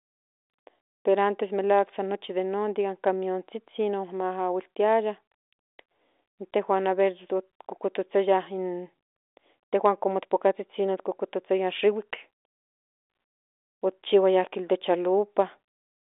pero antes nikan camionzhizhi otmahuiltiaya intejuan aveces kotozhiaya intejuan como pokazhizhin okotozhiaya in shihuitl okchihuaya dende chalupa